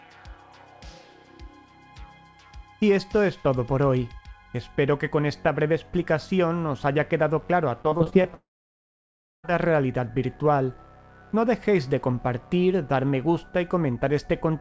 Y esto es todo por hoy. Espero que con esta breve explicación os haya quedado claro a todos y a de realidad virtual. No dejéis de compartir, dar me gusta y comentar este